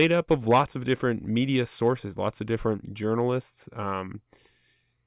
made up of lots of different media sources, lots of different journalists, um,